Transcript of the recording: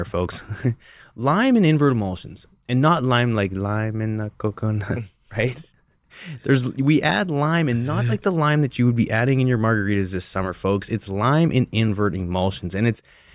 folks. lime and invert emulsions, and not lime like lime and the coconut, right? There's we add lime and not like the lime that you would be adding in your margaritas this summer, folks. It's lime and invert emulsions, and it's